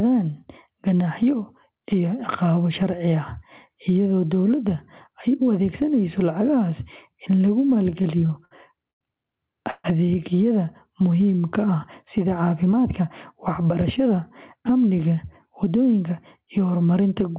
ganaaxyo iyo ciqaabo sharci ah, iyadoo dowladda ay u adeegsanayso lacagahaas in lagu maalgaliyo adeegyada muhiimka ah sida caafimaadka, waxbarashada, amniga, wadooyinka, iyo horumarinta